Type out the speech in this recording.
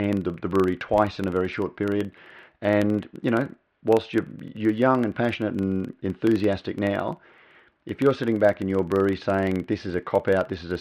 the, the brewery twice in a very short period. And, you know, whilst you're, you're young and passionate and enthusiastic now, if you're sitting back in your brewery saying this is a cop out, this is a